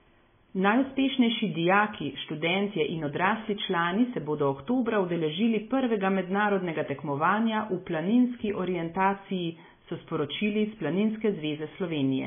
Najuspešnejši dijaki, študentje in odrasli člani se bodo oktobra udeležili prvega mednarodnega tekmovanja v planinski orientaciji, so sporočili iz Planinske zveze Slovenije.